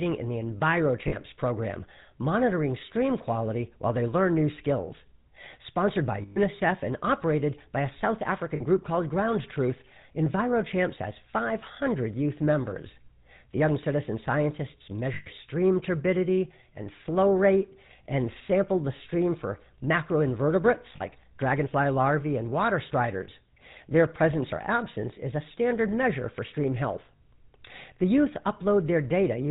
in the EnviroChamps program, monitoring stream quality while they learn new skills. Sponsored by UNICEF and operated by a South African group called Ground Truth, EnviroChamps has 500 youth members. The young citizen scientists measure stream turbidity and flow rate and sample the stream for macroinvertebrates like dragonfly larvae and water striders. Their presence or absence is a standard measure for stream health. The youth upload their data